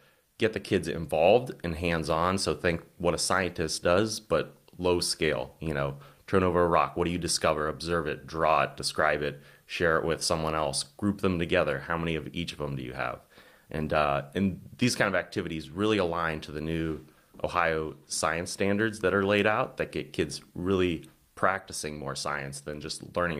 get the kids involved and hands on. So think what a scientist does, but low scale. You know, turn over a rock. What do you discover? Observe it, draw it, describe it, share it with someone else. Group them together. How many of each of them do you have? And uh, and these kind of activities really align to the new Ohio science standards that are laid out that get kids really practicing more science than just learning